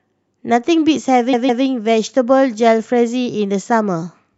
nothing beats having Vegetable Jalfrezi in the summer